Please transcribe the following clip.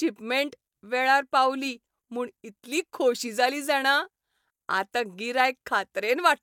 Shipment वेळार पावली म्हूण इतली खोशी जाली जाणा, आतां गिरायक खात्रेन वाडटलें.